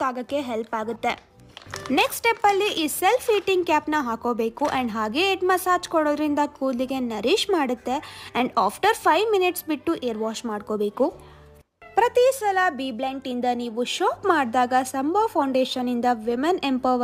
ಆಗೋಕ್ಕೆ ಹೆಲ್ಪ್ ಆಗುತ್ತೆ ನೆಕ್ಸ್ಟ್ ಸ್ಟೆಪ್ಪಲ್ಲಿ ಈ ಸೆಲ್ಫ್ ಹೀಟಿಂಗ್ ಕ್ಯಾಪ್ನ ಹಾಕೋಬೇಕು ಆ್ಯಂಡ್ ಹಾಗೆ ಹೆಡ್ ಮಸಾಜ್ ಕೊಡೋದ್ರಿಂದ ಕೂದಲಿಗೆ ನರಿಷ್ ಮಾಡುತ್ತೆ ಆ್ಯಂಡ್ ಆಫ್ಟರ್ ಫೈವ್ ಮಿನಿಟ್ಸ್ ಬಿಟ್ಟು ಏರ್ ವಾಶ್ ಮಾಡ್ಕೋಬೇಕು ಪ್ರತಿ ಸಲ ಬಿ ಬ್ಲೆಂಟಿಂದ ನೀವು ಶಾಪ್ ಮಾಡಿದಾಗ ಸಂಭವ ಫೌಂಡೇಶನಿಂದ ವಿಮೆನ್